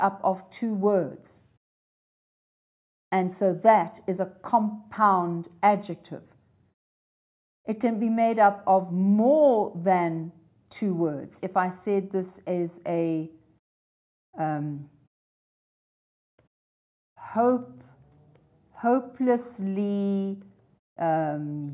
up of two words. And so that is a compound adjective. It can be made up of more than two words. If I said this is a um, hope, hopelessly um,